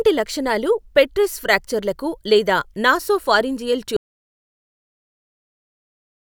లక్షణాలు పెట్రస్ ఫ్రాక్చర్లకు లేదా నాసోఫారింజియల్